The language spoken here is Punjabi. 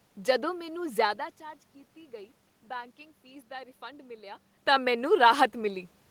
ਜਦੋਂ ਮੈਨੂੰ ਜ਼ਿਆਦਾ ਚਾਰਜ ਕੀਤੀ ਗਈ ਬੈਂਕਿੰਗ ਫੀਸ ਦਾ ਰਿਫੰਡ ਮਿਲਿਆ ਤਾਂ ਮੈਨੂੰ ਰਾਹਤ ਮਿਲੀ।